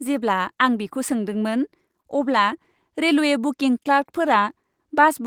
जेब्ला आं बिखौ सोंदोंमोन, अब्ला रेलवे बुकिं क्लार्कफोरा बास